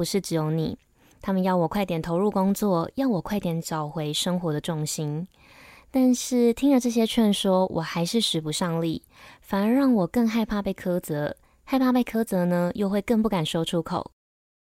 是只有你。他们要我快点投入工作，要我快点找回生活的重心。但是听了这些劝说，我还是使不上力，反而让我更害怕被苛责。害怕被苛责呢，又会更不敢说出口。